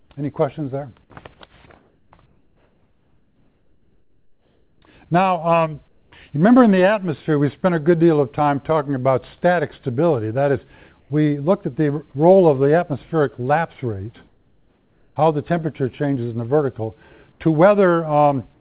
Any questions there? Now, um, Remember in the atmosphere, we spent a good deal of time talking about static stability. That is, we looked at the role of the atmospheric lapse rate, how the temperature changes in the vertical, to whether um,